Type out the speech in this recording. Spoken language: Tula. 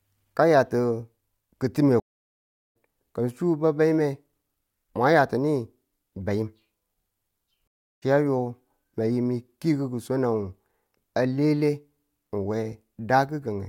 ka yatu ki̱time ka a su babayim nge mwa ya tunuwe bayim chi ayo ma yi ko ki̱kuku swange a lele we da gi̱gang we